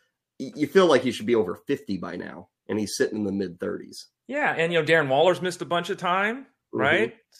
you feel like he should be over 50 by now, and he's sitting in the mid 30s. Yeah, and you know Darren Waller's missed a bunch of time, mm-hmm. right? Mm-hmm.